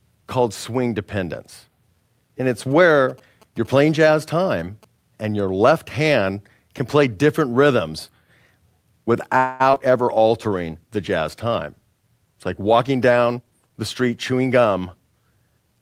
called swing dependence, and it's where you're playing jazz time and your left hand can play different rhythms without ever altering the jazz time. It's like walking down the street chewing gum